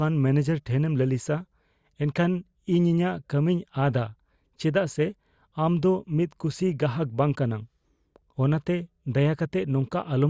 manager ᱴᱷᱮᱱ ᱮᱢ ᱞᱟᱹᱞᱤᱥᱟ, ᱮᱱᱠᱷᱟᱱ ᱤᱧ ᱤᱧᱟᱜ ᱠᱟᱹᱢᱤᱧ ᱟᱫᱼᱟ ᱪᱮᱫᱟᱜ ᱥᱮ ᱟᱢ ᱫᱚ ᱢᱤᱫ ᱠᱩᱥᱤ ᱜᱚᱦᱟᱠ ᱵᱟᱝ ᱠᱟᱱᱟᱢ, ᱚᱱᱟᱛᱮᱫᱟᱭᱟ ᱠᱟᱛᱮ ᱱᱚᱝᱠᱟ ᱟᱞᱚᱢ